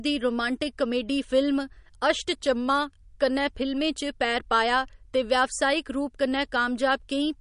दी romantic comedy film Ashta Chamma कन्नै फिल्में च पैर पाया ते व्यावसायिक रूप कन्नै कामयाब केईं